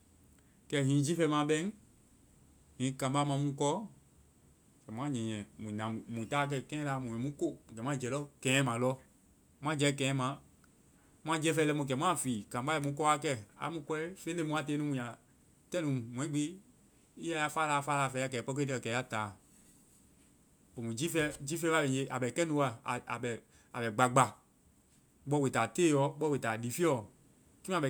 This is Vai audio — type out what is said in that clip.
Kɛ hiŋi jiifɛ ma bɛŋ, hiŋi kambá ma mu kɔ, kɛ mua nyɛnyɛ. Mui ta wakɛ kɛnla mui mu ko. Kɛ mua jɛ. Mui jɛ lɔ kɛnyɛma lɔ. Mua jɛe kɛnyɛma, mua jiiɛ fɛe lɛimu, kɛ mua fii. Kambá ɛ mu kɔwakɛ. A mu kɔe, feŋ leŋ mua tiie nu mui a tɛluŋ. Mɔɛ bi i fa da fa da fɛ wakɛ. Kɛ ya ta. Kɔmo jiifɛ-jiifɛ wae nge a bɛ kɛnu wa. A bɛ kɛnu wa. A bɛ gba gba. Bɔ we ta te lɔ, bɔ we ta liifiɔ. Kiimu a bɛ